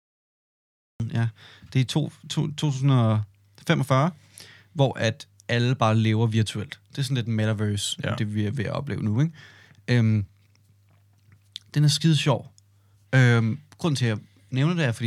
ja. Det er to, to, 2045, hvor at alle bare lever virtuelt. Det er sådan lidt en metaverse, ja. det vi er ved at opleve nu, ikke? Øhm, den er skide sjov. Øhm, grunden til, at jeg nævner det, er, fordi